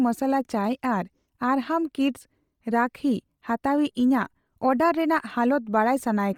ᱢᱚᱥᱟᱞᱟ ᱪᱟᱭ ᱟᱨ ᱟᱨᱦᱟᱢ ᱠᱤᱰᱥ ᱨᱟᱠᱦᱤ ᱦᱟᱛᱟᱣᱤᱡᱽ ᱤᱧᱟᱜ ᱚᱰᱟᱨ ᱨᱮᱱᱟᱜ ᱦᱟᱞᱚᱛ ᱵᱟᱰᱟᱭ ᱥᱟᱱᱟᱭᱮ